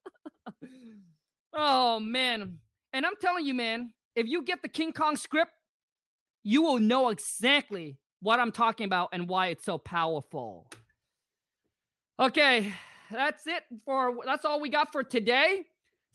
oh, man. And I'm telling you, man, if you get the King Kong script, you will know exactly what I'm talking about and why it's so powerful. Okay, that's it for that's all we got for today.